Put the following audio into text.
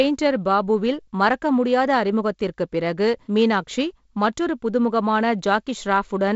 painter பாபுவில் மறக்க முடியாத அறிமுகத்திற்குப் பிறகு, மீனாட்சி மற்றொரு புதுமுகமான ஜாக்கி ஷெராஃப் உடன்